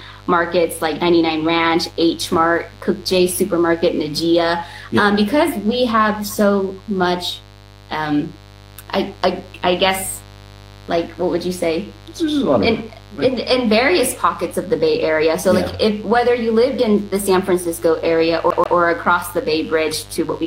markets like 99 Ranch, H Mart, Kukje Supermarket, Nijiya. Yeah. Um, because we have so much, um, I, I, I guess, like what would you say in, in, in, various pockets of the bay area so like yeah. if whether you lived in the san francisco area or across the bay bridge to what we